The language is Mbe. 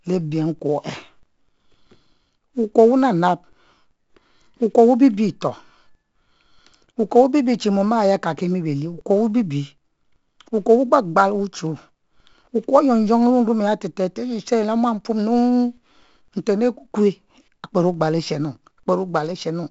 le abie nkuo e'wukuo wunab nab wukuo wubi bi itoh wukuo wubibi che mom e a'yi aka ka kie mi belie wukuo wugbal gbal wuchno wukuo wuyoung young te te te ama shero nu nten aku kue akper ogbulo ashenu agbe asheno